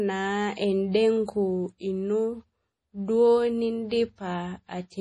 naa endenku ino nindipa